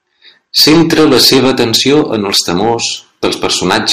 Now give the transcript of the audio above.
Centra la seva atenció en els temors dels personatges,